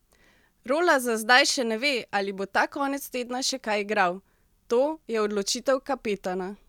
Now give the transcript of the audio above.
Rola za zdaj še ne ve, ali bo ta konec tedna še kaj igral: "To je odločitev kapetana.